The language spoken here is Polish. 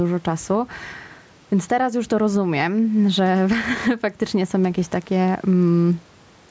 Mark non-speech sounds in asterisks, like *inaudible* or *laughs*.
dużo czasu. Więc teraz już to rozumiem, że *laughs* faktycznie są jakieś takie... Mm,